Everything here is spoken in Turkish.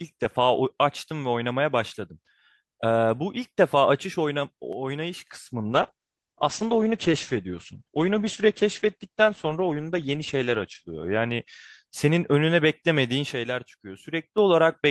İlk defa o- açtın ve oynamaya başladın. Ee, bu ilk defa açış oyna, oynayış kısmında aslında oyunu keşfediyorsun. Oyunu bir süre keşfettikten sonra oyunda yeni şeyler açılıyor. Yani senin önüne beklemediğin şeyler çıkıyor. Sürekli olarak